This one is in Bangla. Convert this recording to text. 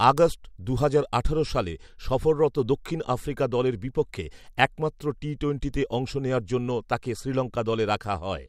আগস্ট, দুহাজার আঠারো সালে সফররত দক্ষিণ আফ্রিকা দলের বিপক্ষে একমাত্র টি টোয়েন্টিতে অংশ নেয়ার জন্য তাকে শ্রীলঙ্কা দলে রাখা হয়